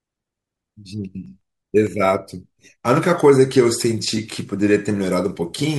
Uhum. Exato. A única coisa que eu senti que poderia ter melhorado um pouquinho,